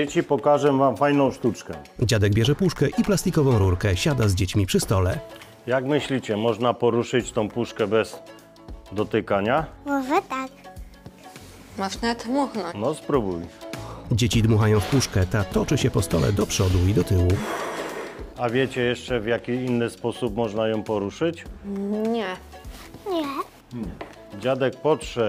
dzieci, pokażę wam fajną sztuczkę. Dziadek bierze puszkę i plastikową rurkę, siada z dziećmi przy stole. Jak myślicie, można poruszyć tą puszkę bez Dotykania? Może tak. Masz nawet dmuchnąć? No spróbuj. Dzieci dmuchają w puszkę, ta toczy się po stole do przodu i do tyłu. A wiecie jeszcze w jaki inny sposób można ją poruszyć? Nie. Nie. Nie. Dziadek potrze